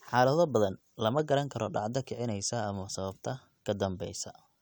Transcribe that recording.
Xaalado badan, lama garan karo dhacdo kicinaysa ama sababta ka dambaysa.